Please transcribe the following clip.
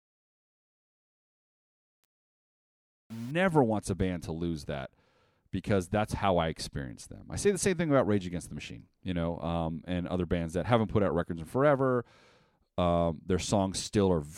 I am one that never wants a band to lose that because that's how I experience them. I say the same thing about Rage Against the Machine, you know, um, and other bands that haven't put out records in forever. Um, their songs still are very